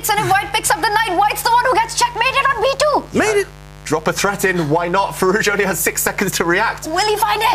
And if white picks up the knight, white's the one who gets checkmated on b2. Yeah. Made it. Drop a threat in. Why not? Firouzja only has six seconds to react. Will he find